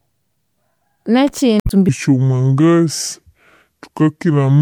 nekyindi eritsumbisya omwangasi, thukakiramunu